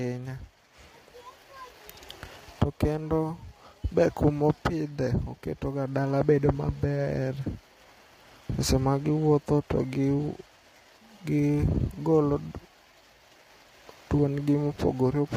ainya to kendo be kumopidhe oketoga dala bedoga maber. Seche magiwuotho to gigoolo duondgi mopogore